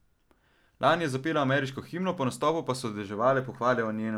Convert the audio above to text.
Lani je zapela ameriško himno, po nastopu pa so deževale pohvale o njenem